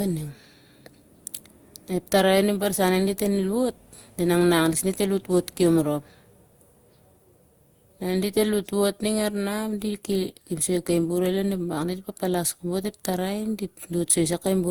ep barsan ning dit el wot, del nangnang sen dit el wotwok rop. Nah di ki wotwot lar nah ap di ki kep soi kai boroi lon ep bak. Palas kobot kai tarai dit dot soi kai